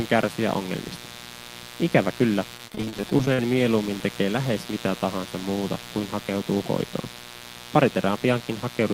kärsiä ongelmista. Ikävä kyllä, ihmiset usein mieluummin tekee lähes mitä tahansa muuta kuin hakeutuu hoitoon. Pariterapiankin hakeudutaan